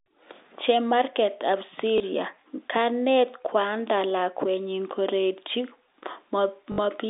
Chemarget ab Syria:kanet kwanda lakwenyin kororechi bomishek